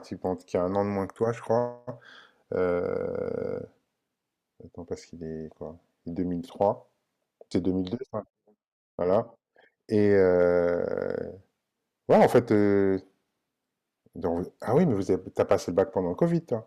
pratiquement qui a un an de moins que toi, je crois, heu, attends parce qu'il est quoi? 2003, c'est 2002 ça? Voilà et heu, ouais, en fait, heu, dans ah oui, mais vous avez tu passé le bac pendant le Covid, toi?